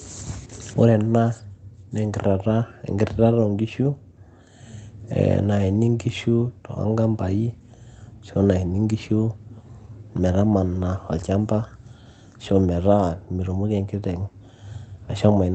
ore ena naa enkirritata oonkishu naeni inkishu toonkampai ashu naeni inkishu metamana olchamba ashu metaa metumoki enkiteng ashomo